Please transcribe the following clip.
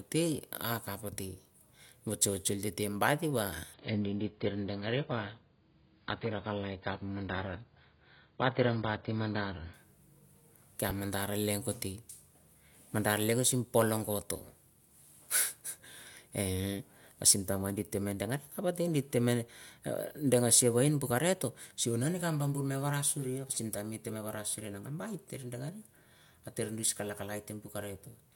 te akap voti vocho vocho mi gat eva andi diter deng re bat ater a kalai kap mandar va te ra bat i mandar kia kap mandar lieaung koti mandar liarung kolongot o eh sim taim va gite ra a vote dite me dera sivonin pukaret simunan a bu me va sara suri sim taim mite va suri sim taim mite va suri nge nga ba ate mis kala kala et pukaret